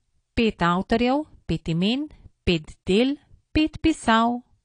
Per avtorjev, pet imen, pet del, pet pisav,